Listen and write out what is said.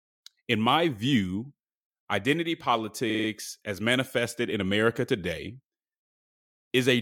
In my view, identity politics, as manifested in America today, is a